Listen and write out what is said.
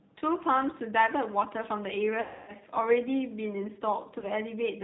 two pumps divert water from the area have already been installed to alleviate the